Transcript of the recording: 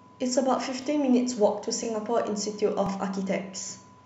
it's about fifteen minutes' walk to Singapore Institute of Architects